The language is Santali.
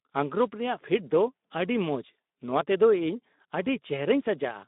ᱟᱸᱜᱨᱚᱯ ᱨᱮᱭᱟᱜ ᱯᱷᱤᱴ ᱫᱚ ᱟᱹᱰᱤ ᱢᱚᱡ ᱾ ᱱᱚᱣᱟ ᱛᱮᱫᱚ ᱤᱧ ᱟᱹᱫᱤ ᱪᱮᱦᱨᱟᱧ ᱥᱟᱡᱟᱜᱼᱟ ᱾